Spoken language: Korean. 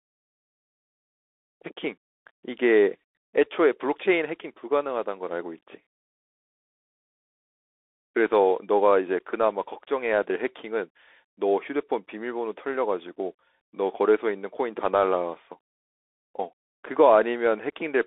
해킹 이게 애초에 블록체인 해킹 불가능하다는 걸 알고 있지. 그래서 너가 이제 그나마 걱정해야 될 해킹은 너 휴대폰 비밀번호 털려가지고 너 거래소에 있는 코인 다 날라갔어. 어, 그거 아니면 해킹될